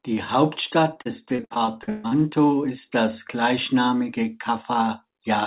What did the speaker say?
Die Hauptstadt des Departamento ist das gleichnamige Cafayate.